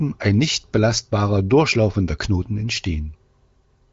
ein nicht belastbarer, durchlaufender Knoten entstehen.